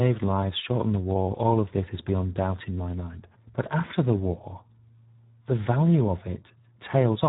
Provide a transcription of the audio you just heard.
lives, shortened the war, all of this is beyond doubt in my mind. But after the war, the value of it tails